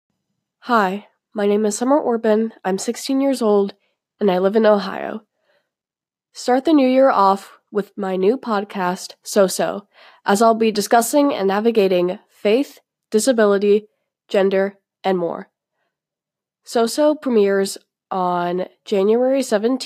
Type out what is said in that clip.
Hi, my name is Summer Orban. I'm 16 years old and I live in Ohio. Start the new year off with my new podcast, So So, as I'll be discussing and navigating faith, disability, gender, and more. So So premieres on January 17th,